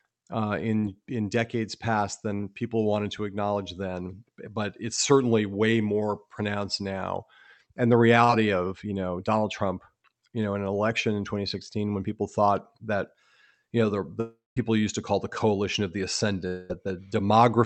uh, in in decades past than people wanted to acknowledge then, but it's certainly way more pronounced now. And the reality of you know Donald Trump, you know, in an election in 2016 when people thought that you know the, the people used to call the coalition of the ascendant that the demography